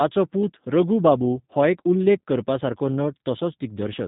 ताचो पूत रघू बाबू हो एक उल्लेख करपासारको नट तसोच दिग्दर्शक.